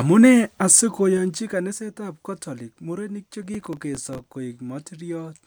Amune asikoyanji kaniset ab katolic murenik chekikokesooh koik matiryot